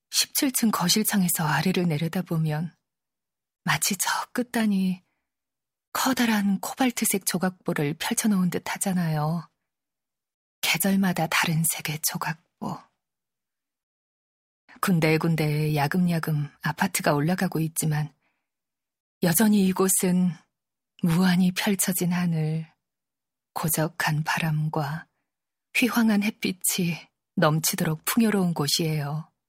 17층 거실창에서 아래를 내려다보면 마치 저 끝단이 커다란 코발트색 조각보를 펼쳐놓은 듯 하잖아요. 계절마다 다른 색의 조각보. 군데군데 야금야금 아파트가 올라가고 있지만 여전히 이곳은 무한히 펼쳐진 하늘, 고적한 바람과 휘황한 햇빛이 넘치도록 풍요로운 곳이에요.